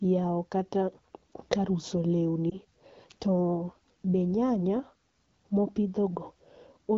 yawo kata kar uso lewni, to nyanya ma opidho go